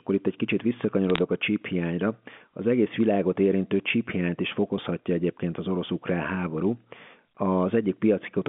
akkor itt egy kicsit visszakanyarodok a chip hiányra. Az egész világot érintő chip hiányt is fokozhatja egyébként az orosz-ukrán háború, az egyik piaci